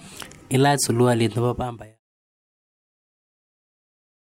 Ilach sulwalit nepa pambayat anan ngoroik �che megichin